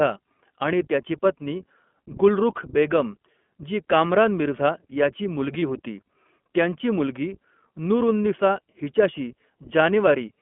आणि त्याची पत्नी गुलरुख बेगम, जी कामरान मिर्झा याची मुलगी होती, त्यांची मुलगी नूरउन्निसा हिच्याशी जानेवारी